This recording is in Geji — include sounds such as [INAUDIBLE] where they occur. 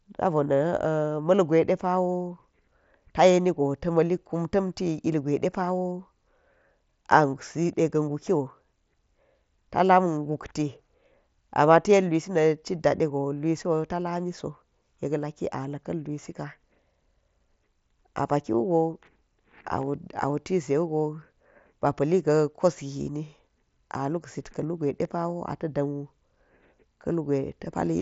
sabo na̱ [HESITATION] ma̱l gwe depawo tayni go ta̱ ma̱ li kumtamti ilgwe depawo azi de ga̱ ngwu kiwu ka lam ngukti ama ta̱ yen luwi na̱ cit dade go luso ti lani so yek laki a la̱ ka̱m lusika, a pakiwugo a wuti za wugo ba pa̱li ga̱ kos gini a lut zit ka̱ lugwe depawo a ta̱ da̱n wo